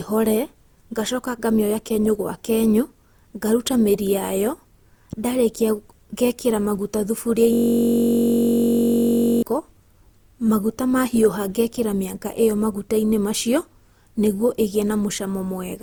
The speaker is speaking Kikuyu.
ĩhore, ngacoka ngamĩoya kenyũ gwa kenyũ, ngaruta mĩri yayo. Ndarĩkia, ngekĩra maguta thuburia-inĩ, riko. Maguta mahiũha ngekĩra mĩanga ĩyo maguta-inĩ macio, nĩguo ĩgĩe na mũcamo mwega.